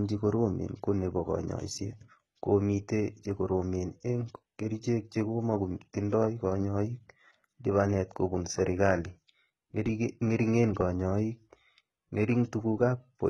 che koromen ko nebo kanyoiset, komitei che koromen eng kerichek che komakotindoi kanyoik, lipanet kobun serikali, ngeringen konyoik, ngering tugukab